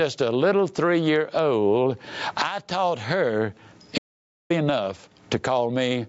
just a little three year old, I taught her, enough, to call me